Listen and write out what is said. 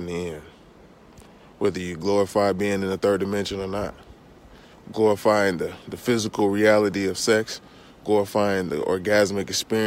the end. Whether you glorify being in the third dimension or not. Glorifying the, the physical reality of sex, glorifying the orgasmic